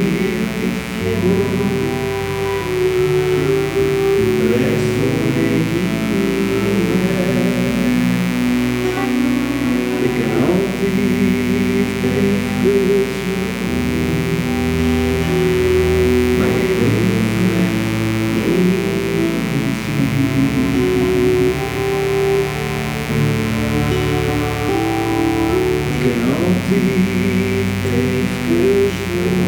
kan altijd even